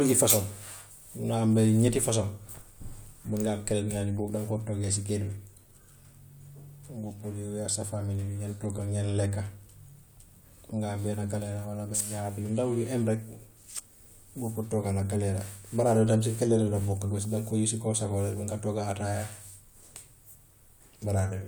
bari façon mun naa am ba ñetti façons. Mun naa am kaleere bi nga xam ne boobu danga koy toggee si kër, mu pour yaag sa family bi ngeen togga ngeen togga ngeen lekka. Nga am benn kaleere walla benn ñaxatu yu ndaw yu em rek bokk togg na kaleere, baraada tam si kaleere la bokk cause danga koy use si kaw safara bi nga togga ataaya baraada bi.